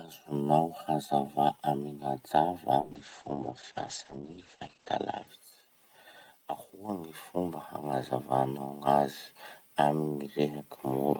Azonao hazavà amin'ajà va ny fomba ny fahitalavitsy. Ahoa gny fomba hagnazavanao gn'azy amy rehaky